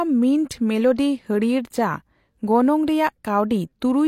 mint melody ᱦᱟᱲᱭᱟᱹᱨ ᱪᱟ ᱜᱚᱱᱚᱝ ᱨᱮᱭᱟᱜ ᱠᱟᱣᱰᱤ ᱛᱩᱨᱩᱭ